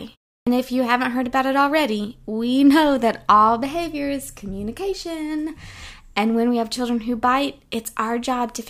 and if you haven't heard about it already, we know that all behavior is communication. And when we have children who bite, it's our job to